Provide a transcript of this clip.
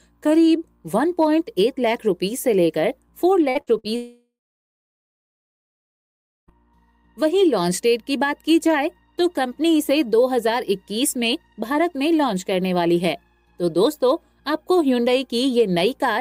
करीब 1.8 लाख रुपीस से लेकर 4 लाख रुपीस वहीं लॉन्च डेट की बात की जाए तो कंपनी इसे 2021 में भारत में लॉन्च करने वाली है तो दोस्तों आपको ह्यूंडई की ये नई कार